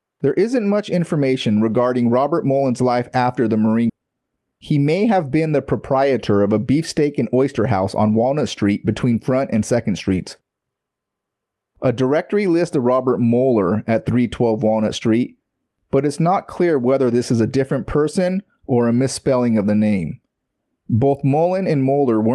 There isn't much information regarding Robert Mullen's life after the Marine He may have been the proprietor of a beefsteak and oyster house on Walnut Street between Front and Second Streets. A directory lists a Robert Moeller at 312 Walnut Street, but it's not clear whether this is a different person or a misspelling of the name. Both Mullen and Moeller weren't